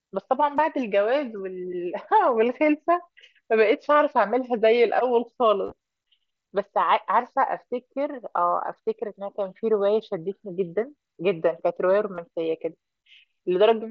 بس طبعا بعد الجواز وال... والخلفه ما بقتش اعرف اعملها زي الاول خالص بس ع- عارفه افتكر اه افتكر ان أنا كان في روايه شدتني جدا جدا كانت روايه رومانسيه كده لدرجه ان